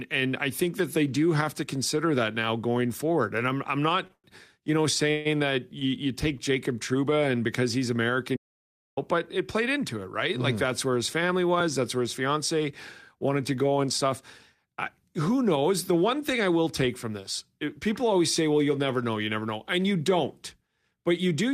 and I think that they do have to consider that now going forward. And I'm I'm not you know, saying that you, you, take Jacob Trouba and because he's American, out, but it played into it, right? Mm. Like that's where his family was, that's where his fiance wanted to go and stuff. I, who knows? The one thing I will take from this eh, people always say, well, you'll never know, you never know. And you don't. But you do